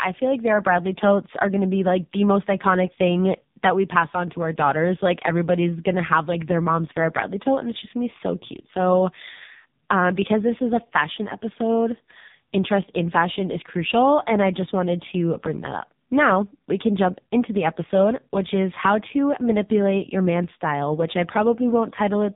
i feel like vera bradley totes are going to be like the most iconic thing that we pass on to our daughters. Like everybody's gonna have like their mom's Vera Bradley tote, and it's just gonna be so cute. So, um, because this is a fashion episode, interest in fashion is crucial, and I just wanted to bring that up. Now we can jump into the episode, which is how to manipulate your man style, which I probably won't title it